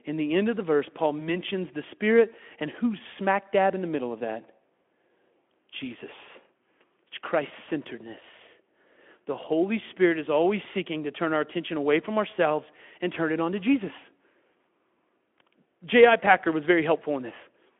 and the end of the verse, Paul mentions the Spirit, and who's smack dab in the middle of that? Jesus. It's Christ centeredness the Holy Spirit is always seeking to turn our attention away from ourselves and turn it onto Jesus. J.I. Packer was very helpful in this.